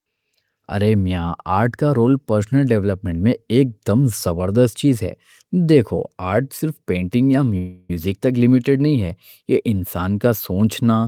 ارے میاں، آرٹ کا رول پرسنل ڈیولپمنٹ میں ایک دم زبردست چیز ہے۔ دیکھو، آرٹ صرف پینٹنگ یا میوزک تک لیمیٹڈ نہیں ہے؛ یہ انسان کا سوچنا،